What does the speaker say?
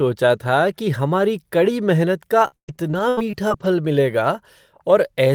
सोचा था कि हमारी कड़ी मेहनत का इतना मीठा फल मिलेगा और